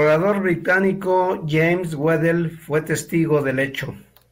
explorador británico James Weddell fue testigo del hecho.